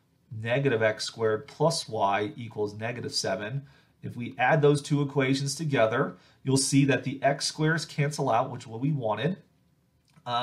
negative x squared plus y equals negative 7. If we add those two equations together, you'll see that the x squares cancel out, which what we wanted. Um,